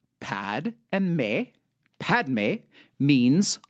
pad and me, padme, means